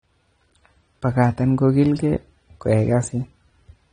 Bakaten kokilge koyai kasit